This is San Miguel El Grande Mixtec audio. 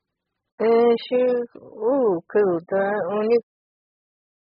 Inn xi uu kiu tua uni kiu tua chi ni